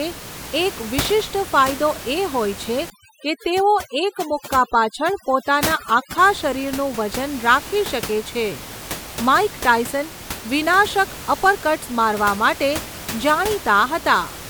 એક વિશિષ્ટ ફાયદો એ હોય છે કે તેઓ એક મુક્કા પાછળ પોતાના આખા શરીરનું વજન રાખી શકે છે, માઇક ટાયસન વિનાશક અપરકટ્સ મારવા માટે જાણીતા હતા.